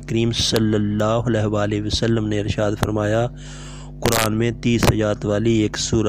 करीम सल्लल्लाहु अलैहि ने इरशाद फरमाया कुरान में तीस हजात वाली एक सूरा